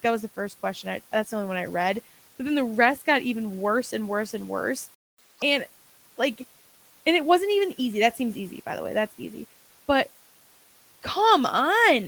that was the first question. I, that's the only one I read. But then the rest got even worse and worse and worse. And like, and it wasn't even easy. That seems easy, by the way. That's easy. But Come on.